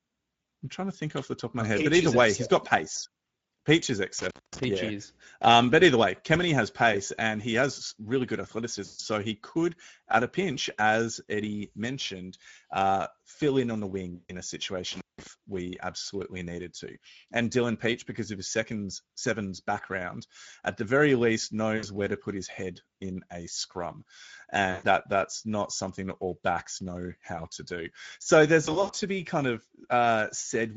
I'm trying to think off the top of my uh, head, Pietsch but either way, X7. he's got pace. Pietsch is X7s. Pietsch yeah. is. Um, but either way, Kemeny has pace and he has really good athleticism. So he could, at a pinch, as Eddie mentioned, uh, fill in on the wing in a situation if we absolutely needed to. And Dylan Pietsch, because of his seconds sevens background, at the very least knows where to put his head in a scrum, and that that's not something that all backs know how to do. So there's a lot to be kind of uh, said